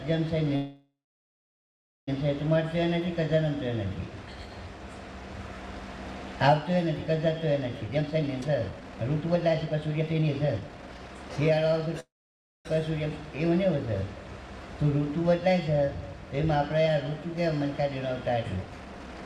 જમશે નિમશે તો મળતો નથી કજા નમતો નથી આવતો નથી કજાતો નથી જમશે નિમશે ઋતુ બદલાય છે પણ સૂર્ય તો એની છે શિયાળો આવશે પણ સૂર્ય એવું નહીં સર તો ઋતુ બદલાય છે એમાં આપણે આ ઋતુ કેમ મનકાડીનો અવતાર છે